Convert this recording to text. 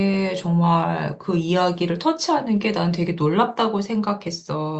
정말 그 이야기를 터치하는 게 난 되게 놀랍다고 생각했어.